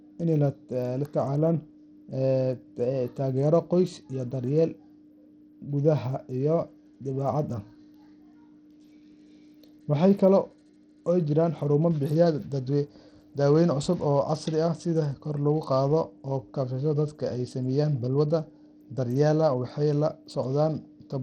la-talin shakhsiyeed, taageero qoys, iyo daryeel gudaha iyo dibadda ah. Waxaa kale oo jira xarumo bixiya daaweyn cusub oo casri ah si kor loogu qaado soo kabashada dadka ay saameysay balwadda. Daryeelkaas waxaa la socda